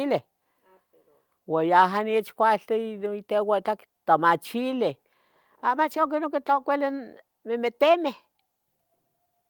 uan yaja onechcualtih inon tomachileh mach aquin oquitlaocolih emetemeh,